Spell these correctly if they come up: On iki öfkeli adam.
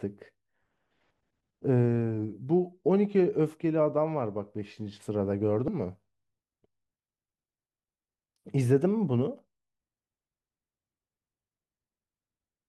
baktık. Ee, bu on iki öfkeli adam var bak beşinci sırada gördün mü? İzledin mi bunu?